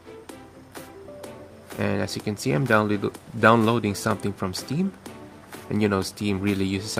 And as you can see I'm download downloading something from Steam, and you know Steam really uses